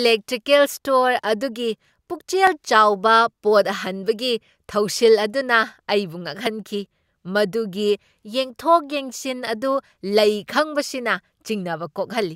Electrical store ꯑꯗꯨꯒꯤ ꯄꯨꯛꯆꯦꯜ ꯆꯥꯎꯕ ꯄꯣꯠ ꯍꯟꯕꯒꯤ ꯊꯧꯁꯤꯜ ꯑꯗꯨꯅ ꯑꯩꯕꯨ ꯉꯛꯍꯟꯈꯤ, ꯃꯗꯨꯒꯤ ꯌꯦꯡꯊꯣꯛ ꯌꯦꯡꯖꯤꯟ ꯑꯗꯨ ꯂꯩ ꯈꯪꯕꯁꯤꯅ ꯆꯤꯡꯅꯕ ꯀꯣꯛꯍꯜꯂꯤ꯫